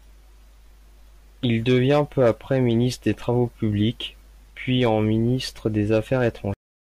Il devient peu après ministre des Travaux publics, puis en ministre des Affaires étrangères.